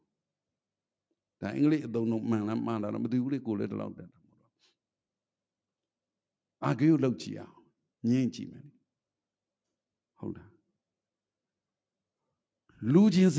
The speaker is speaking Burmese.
ဒါအင်္ဂလိပ်အသုံးလုံးမှန်လားမှားလားတော့မသိဘူးလေကိုလည်းတလောက်တန်တာမို့တော့အာဂေယုလုပ်ကြည့်အောင်ညင်းကြည့်မယ်ဟုတ်လားလူချင်းစ